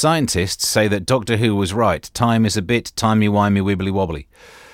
Scientists say that Doctor Who was right. Time is a bit timey wimey, wibbly wobbly.